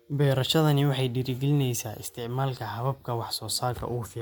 Beerashadani waxay dhiirigelinaysaa isticmaalka hababka wax soo saarka ugu